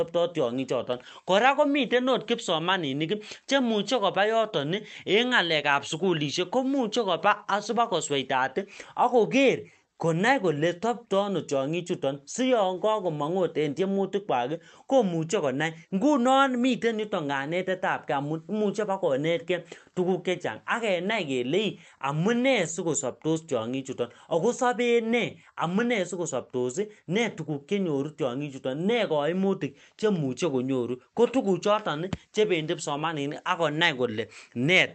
sopto tiongi choton kora komiten ot kipsomaninik chemuche koba yotoni en ngalekab sugulishekkomuche kopa asipakosweitati akoker konai kole sopto ano tiongi chuton sionkakomok agot en tiemutik kwak ii komuche konai ngunon miten yuton kanetetab kee amun imuche ibak konet kee tuguk chechang akenai kele ii amunee sikosoptos tiongi chuton akosopenee amunee sikosoptos ii nee tuguk chenyoru tiongi chuton ne koimutik cheimuche konyoru kotuguchoton chebendi kipsomaninik akonai kole nee